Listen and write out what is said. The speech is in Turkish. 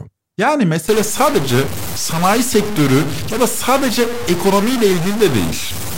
Yani mesele sadece sanayi sektörü ya da sadece ekonomiyle ilgili de değil.